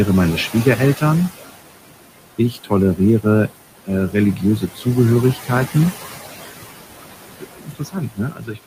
meine Schwiegereltern, ich toleriere äh, religiöse Zugehörigkeiten, interessant, ne? Also ich finde auch